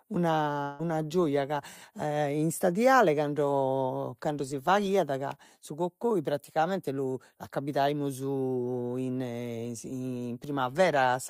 una una gioja ca in istadiale cando cando si faghiat ca su coccoi praticamente lu accabidaimus in primavera